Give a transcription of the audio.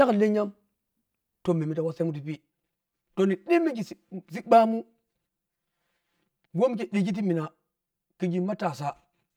kyag lennyam to memme ta wasamun tipi to nhi dhimmigi siɓɓmun who mikhe dhigi timina matasa